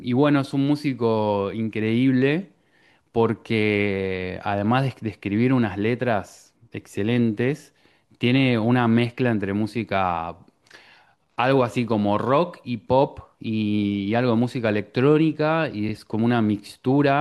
y bueno, es un músico increíble porque además de, de escribir unas letras excelentes, tiene una mezcla entre música algo así como rock y pop y, y algo de música electrónica y es como una mixtura